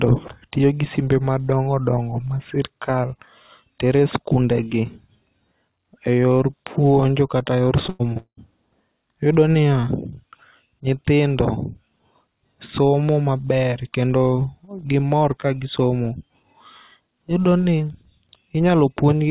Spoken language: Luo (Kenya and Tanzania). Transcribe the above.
tiyo gi simbe madongo dongo ma sirkal tere e skunde gi eyor puonjo kata e yor somo. Iyudo niya, nyithindo somo maber kendo gimor kagisomo. Iyudo ni inyalo puonjgi